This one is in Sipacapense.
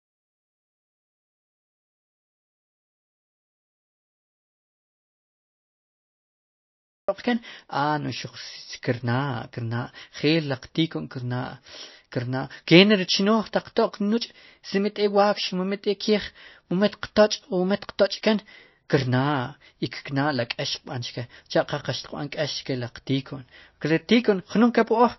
to'rtch'o'qken a no'j xuq kiirnaa kirnaa njeel qtika'xuq kirnaa, xuq keneri chnooj taq to'q nuch' si mi t'eek waakx mi t'eek keej mi mitqtoch'o miit qtoch'ken kirnaa' knaa'ri kéex qb'an chkee si cha'qal xtiq b'an k'eex chke riq tika' riq tika' jnum kepli oj